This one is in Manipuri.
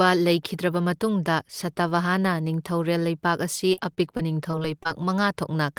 ꯂꯩꯈꯤꯗ꯭ꯔꯕ ꯃꯇꯨꯡꯗ ꯁꯇꯚꯥꯍꯅ ꯅꯤꯡꯊꯧꯔꯦꯜ ꯂꯩꯕꯥꯛ ꯑꯁꯤ ꯑꯄꯤꯛꯄ ꯅꯤꯡꯊꯧ ꯂꯩꯕꯥꯛ ꯃꯉꯥ ꯊꯣꯛꯅ